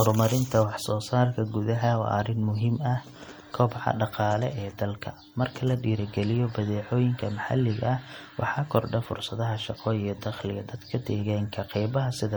Horumarinta wax soo saarka gudaha waa arrin muhiim u ah koboca dhaqaale ee dalka. Marka la dhiirrigeliyo badeecooyinka maxalliga ah, waxaa kordha fursadaha shaqo iyo dakhliga dadka deegaanka. Qaybaha sida